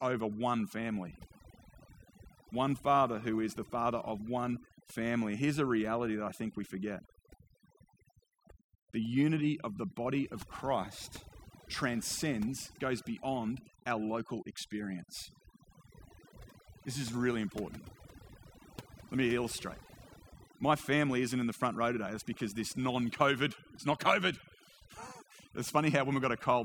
over one family. One Father who is the Father of one family. Here's a reality that I think we forget the unity of the body of Christ transcends, goes beyond our local experience. This is really important. Let me illustrate. My family isn't in the front row today. It's because this non COVID, it's not COVID. it's funny how when we've got a cold,